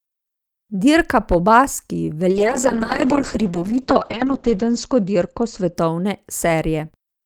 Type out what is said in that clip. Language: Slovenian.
Dirka po Baskiji velja za najbolj hribovito enotedensko dirko svetovne serije.